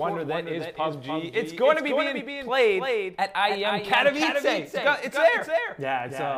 wonder that is PUBG. It's going to be being played at IEM Katowice. It's got it's there. Yeah,